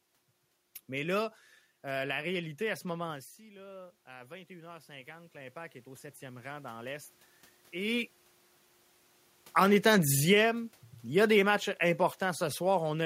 Mais là, euh, la réalité à ce moment-ci, là, à 21h50, l'impact est au septième rang dans l'Est. Et en étant dixième, il y a des matchs importants ce soir. On